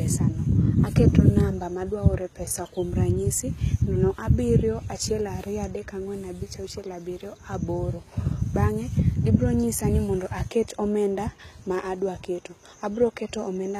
pesano. Aketo namba ma adwa oro e pesa, kuom ranyisi, nono, abiriyo, achiel, ariyo, adek, ang'wen, abich, auchiel, abiriyo, aboro. Bangé, gibiro nyisa ni mondo aket omenda ma adwa keto. Abroketo omenda